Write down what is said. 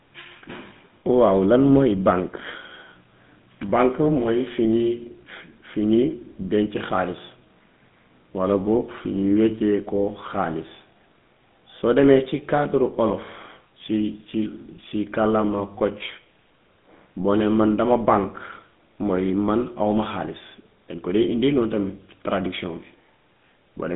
Waaw lan mooy bànk. Bànk mooy fi ñiy fi ñiy denc xaalis walla boog fi ñiy weccee koo xaalis. Soo demee ci cadre u olof si ci si kàllaama kocc boo nee man dama bànk mooy man awma xaalis. Dañ ko dee indee noonu tradition bi. Boo